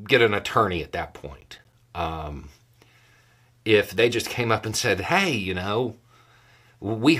get an attorney at that point. Um, if they just came up and said, "Hey, you know, we